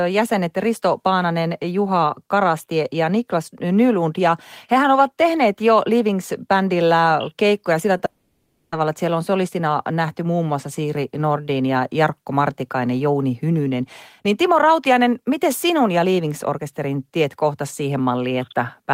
jäsenet Risto Paananen, Juha Karastie ja Niklas Nylund. Ja hehän ovat tehneet jo Livings-bändillä keikkoja sillä tavalla, että siellä on solistina nähty muun muassa Siiri Nordin ja Jarkko Martikainen, Jouni Hynynen. Niin Timo Rautiainen, miten sinun ja Livings-orkesterin tiet kohta siihen malliin, että